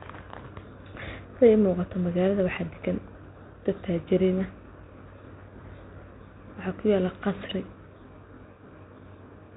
Sida i muuqata magalada waxaa dagan dad taajirin ah waxaa kuyaala qasri